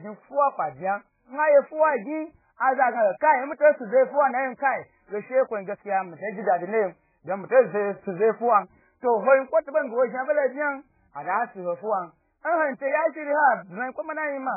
zhni kwa bye nhagye fuwa gyi aza gna ge nmito si za ye fiwa nayon kai wye she ye kwo yi mito ji dadi nayen don mito si ze fiwan don oho yinkwo tobo gna ga wo zha bolo bma ata si ho fiwan nho to ya shiri ha zna yinkwo manayi ma